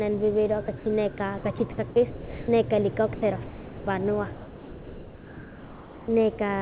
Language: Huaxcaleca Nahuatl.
ne nivivirowa kachi neka kachi tihkakis neka helicópteros panowah. Nekah